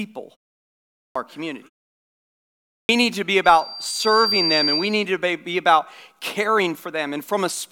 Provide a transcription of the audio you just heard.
people our community. we need to be about serving them and we need to be about caring for them. And from a